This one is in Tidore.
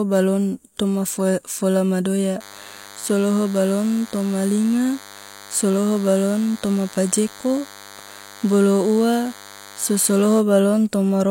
balon toma foea fola madoya, so loho balon toma linga, so loho balon toma pajeko, bolo ua so soloho balon toma